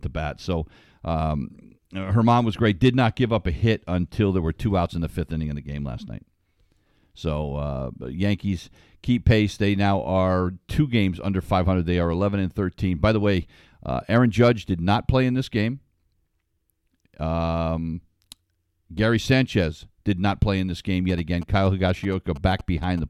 the bat. So. Um, Germán was great. Did not give up a hit until there were two outs in the fifth inning of the game last night. So uh, Yankees keep pace. They now are two games under 500. They are 11 and 13. By the way, uh, Aaron Judge did not play in this game. Um, Gary Sanchez did not play in this game yet again. Kyle Higashioka back behind the